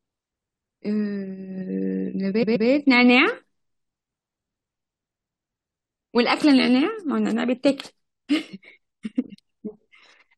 آه، نبات نعناع والأكلة نعناع ما هو النعناع بيتاكل